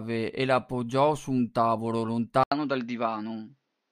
a la appoggiò su un tavolo, lontano dal divano.